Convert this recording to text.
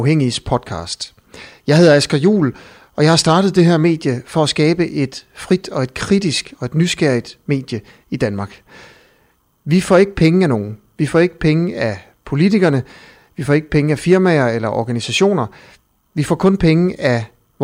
Uafhængige podcast. Jeg hedder Asger Jul, og jeg har startet det her medie for at skabe et frit og et kritisk og et nysgerrigt medie i Danmark. Vi får ikke penge af nogen. Vi får ikke penge af politikerne. Vi får ikke penge af firmaer eller organisationer. Vi får kun penge af